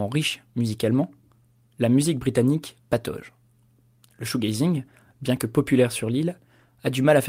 riches musicalement, la musique britannique patauge. Le shoegazing, bien que populaire sur l'île, a du mal à faire